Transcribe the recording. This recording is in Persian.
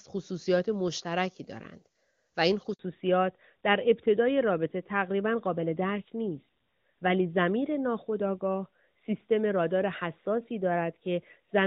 خصوصیات مشترکی دارند و این خصوصیات در ابتدای رابطه تقریبا قابل درک نیست. ولی زمیر ناخودآگاه سیستم رادار حساسی دارد که